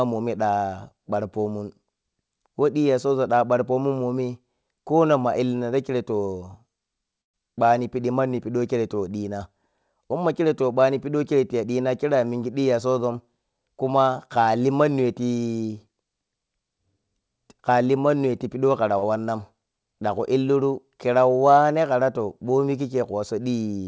mami ɗha ɓahar pomun who ɗhi ya sozo ma mami ɗha ponum momi konon ma illoro mikire toh ɓani pidi manni pidi who khere taworo ɗhina umma khero to ɓani pidi who khiro ta woro dhina khiro amengi ɗhi ya sozon kuma khaliy manni whe ti kha liy manni whe ti pidi who kara wannan ɗan khu illuru khira wanne kara toh mɓom kikke khu wasso ɗhi